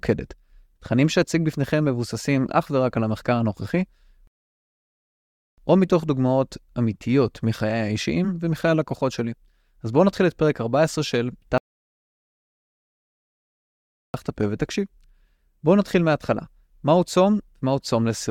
תכנים שאציג בפניכם מבוססים אך ורק על המחקר הנוכחי, או מתוך דוגמאות אמיתיות מחיי האישיים ומחיי הלקוחות שלי. אז בואו נתחיל את פרק 14 של פתח את הפה ותקשיב. בואו נתחיל מההתחלה. מהו צום? מהו צום